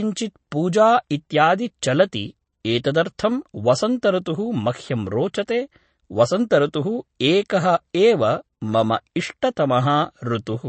किञ्चित् पूजा इत्यादि चलति एतदर्थं वसन्तॠतुः मह्यं रोचते वसन्तॠतुः एकः एव मम इष्टतमः ॠतुः